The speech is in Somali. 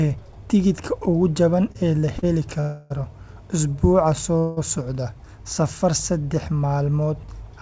kee tigidhka ugu jaban ee la heli karo usbuuca soo socda safar saddex maalmood